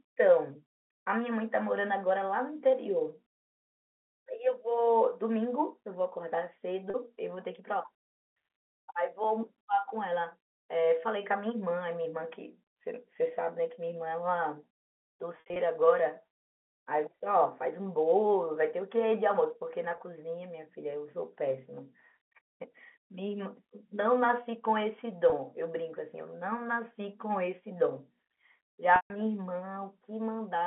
Então, a minha mãe tá morando agora lá no interior. Aí eu vou, domingo, eu vou acordar cedo, eu vou ter que ir pra lá. Aí vou falar com ela. É, falei com a minha irmã, a minha irmã que, você sabe, né, que minha irmã, ela doceira agora. Aí eu disse, ó, faz um bolo, vai ter o que de almoço? Porque na cozinha, minha filha, eu sou péssima. Minha irmã, não nasci com esse dom. Eu brinco assim, eu não nasci com esse dom. Já minha irmã, o que mandar,